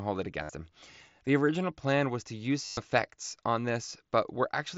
to hold it against him. The original plan was to use effects on this, but we're actually